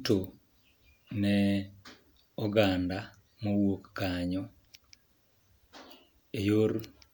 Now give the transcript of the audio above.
ne oganda mawuok kanyo e yor